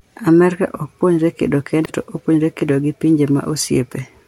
Amerka ok puonjore kedo kende, to opuonjore kedo gi pinje ma osiepe.